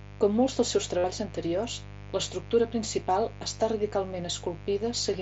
Com molts dels seus treballs anteriors l'estructura principal està radicalment esculpida seguint